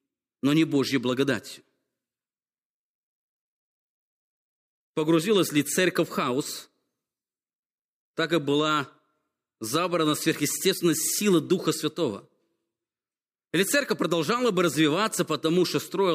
но не Божьей благодатью. Погрузилась ли церковь в хаос, так и была забрана сверхъестественная сила Духа Святого. Или церковь продолжала бы развиваться, потому что строилась